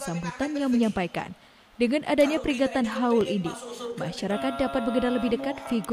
sambutannya menyampaikan, dengan adanya peringatan haul ini, masyarakat dapat mengenal lebih dekat figur